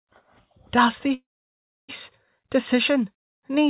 Does this decision need